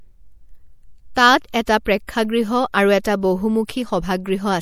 তাত এটা প্ৰেক্ষাগৃহ আৰু এটা বহুমুখী সভাগৃহ